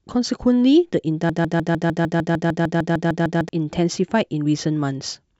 consequently the industry's intensified in recent months